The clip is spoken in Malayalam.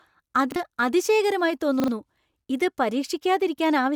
അത് അതിശയകരമായി തോന്നുന്നു! ഇത് പരീക്ഷിക്കാതിരിക്കാനാവില്ല.